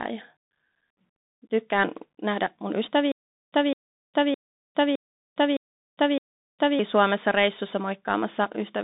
Ja tykkään nähdä mun ystäviä Suomessa reissussa moikkaamassa ystäviä,